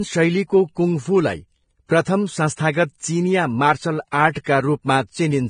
शैलीको कुङ फूलाई प्रथम संस्थागत चिनियाँ मार्सल आर्टका रूपमा चिनिन्छ।